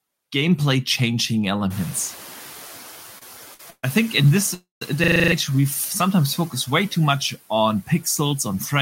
gameplay changing elements. I think in this day age we sometimes focus way too much on pixels, on